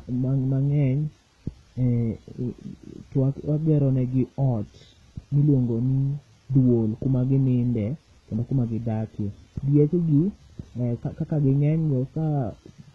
ma mang'eny eh twak wageronegi ot milwongo ni duol kuma gininde kendo kuma gidake. Dieg gi eh ka kaka ging'enyno ka